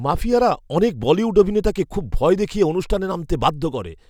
মাফিয়ারা অনেক বলিউড অভিনেতাকে খুব ভয় দেখিয়ে অনুষ্ঠানে নামতে বাধ্য করে।